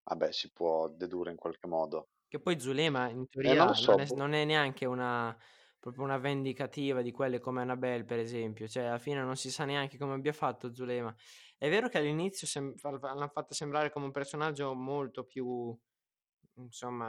vabbè, si può dedurre in qualche modo. Che poi Zulema in eh, teoria eh, non, so. non, è, boh. non, è, neanche una, proprio una vendicativa di quelle come Annabelle, per esempio, cioè alla fine non si sa neanche come abbia fatto Zulema. È vero che all'inizio sem- l'hanno fatta sembrare come un personaggio molto più, insomma,